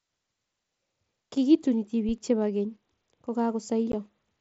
Kikituni tibiik chekibo keny kokakosoyo